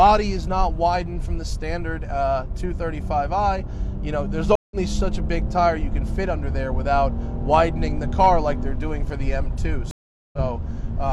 body is not widened from the standard 235i, uh, you know, there's only such a big tire you can fit under there without widening the car like they're doing for the M2. So uh,